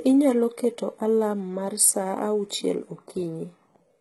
inyalo keto alarm mar saa auchiel okinyi